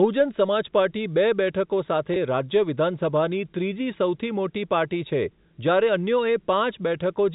Bahujan Samaj party બે બેઠકો સાથે રાજ્ય વિધાનસભાની ત્રીજી સૌથી મોટી પાર્ટી છે, જ્યારે અન્યોએ પાંચ બેઠકો